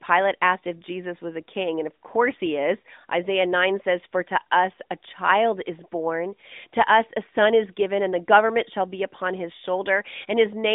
Pilate asked if Jesus was a king, and of course he is. Isaiah 9 says, For to us a child is born, to us a son is given, and the government shall be upon his shoulder, and his name